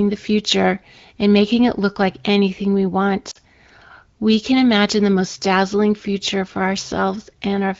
the future and making it look like anything we want. We can imagine the most dazzling future for ourselves and our